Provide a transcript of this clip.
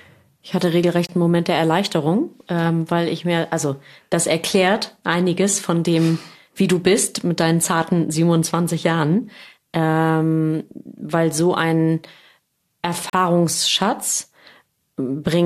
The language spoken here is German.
Ich hatte regelrecht einen Moment der Erleichterung, ähm, weil ich mir, also das erklärt einiges von dem, wie du bist mit deinen zarten 27 Jahren, ähm, weil so ein Erfahrungsschatz ähm,